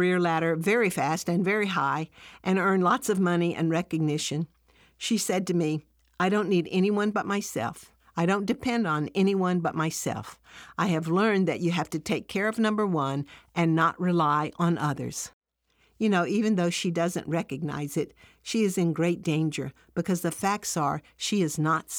ladder very fast and very high and earned lots of money and recognition. She said to me, I don't need anyone but myself. I don't depend on anyone but myself. I have learned that you have to take care of number one and not rely on others. You know, even though she doesn't recognize it, she is in great danger because the facts are she is not